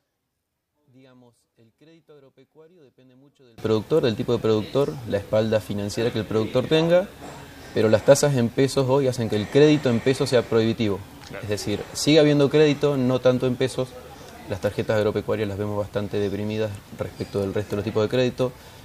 Digamos, el crédito agropecuario depende mucho del productor, del tipo de productor, la espalda financiera que el productor tenga, pero las tasas en pesos hoy hacen que el crédito en pesos sea prohibitivo. Es decir, sigue habiendo crédito, no tanto en pesos. Las tarjetas agropecuarias las vemos bastante deprimidas respecto del resto de los tipos de crédito.